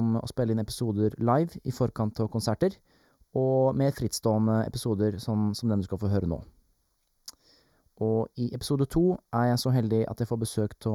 å spille inn episoder live i forkant av konserter, og mer frittstående episoder sånn som den du skal få høre nå. Og i episode to er jeg så heldig at jeg får besøk